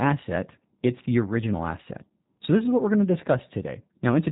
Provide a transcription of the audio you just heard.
asset, it's the original asset. So, this is what we're going to discuss today. Now,